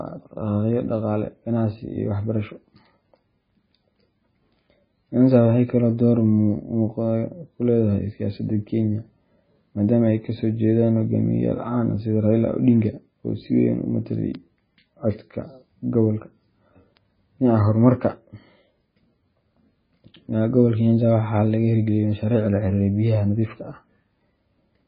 ah dhaqdhaqaaqyo dhaqaale, ganacsi, iyo waxbarasho. Nyanza waxay kaloo door muuqda ku leedahay siyaasadda Kenya, maadaama ay kasoo jeedaan hogaamiyeyaal caan ah sida Raila Odinga oo si weyn u matalayay codka gobolka. Dhinaca horumarka, gobolka Nyanza waxaa laga hirgeliyay mashaariic la xiriira biyaha nadiifka ah,